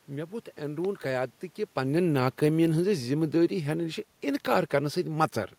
مےٚ ووتھ اینرون قیادت كہِ پننین ناکامین ہنٛز ذمہٕ وٲری ہینہٕ نش انکار کرنہٕ سۭتۍ مژر۔